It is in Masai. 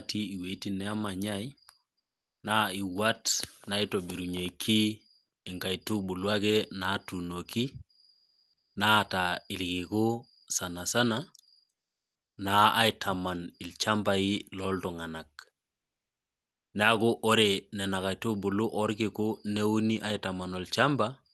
natii inwuetin naamanyai, naa iwuat naitobirunyeki inkaitubulu ake naatunoki, naata ilkiku sanisana naa aitaman ilchambai loo iltung'ana, neaku ore Nena kaitubulu neuni aitaman ilchamba,